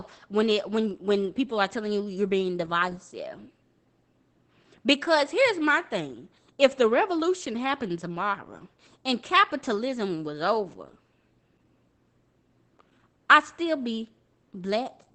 when it when when people are telling you you're being divisive because here's my thing if the revolution happened tomorrow and capitalism was over i'd still be black